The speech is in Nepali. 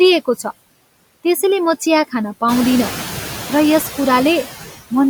बिग्रिएको छ त्यसैले म चिया खान पाउँदिनँ र यस कुराले म